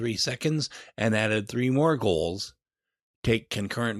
three seconds and added three more goals. Take Concurrent